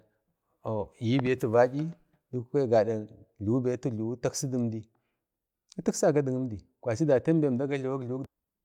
'yibe atu va'yiyu ko gadan iksabe əmdak sidalawu, atu iksaga dik jdi kwachi datiyan be əmda gajlawak